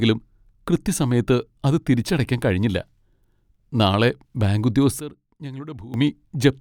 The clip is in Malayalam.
കൃത്യസമയത്ത് അത് തിരിച്ചടയ്ക്കാൻ കഴിഞ്ഞില്ല. നാളെ ബാങ്ക് ഉദ്യോഗസ്ഥർ ഞങ്ങളുടെ ഭൂമി ജപ്തി